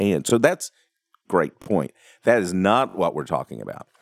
hand. So that's great point. That is not what we're talking about.